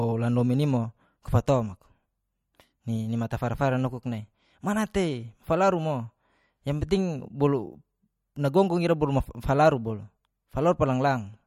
lomin'i mo kofatom. nai nima tafara fara nuguk nai mana tei falaru mo yang penting bolu nagonggong ira bolum, falaru bolu falaru palanglang,